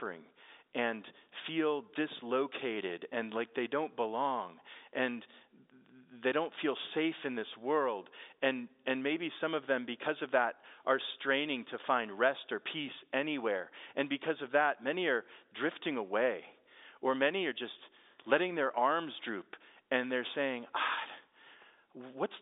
and feel dislocated and like they don't belong and they don't feel safe in this world and and maybe some of them because of that are straining to find rest or peace anywhere and because of that many are drifting away or many are just letting their arms droop and they're saying ah, what's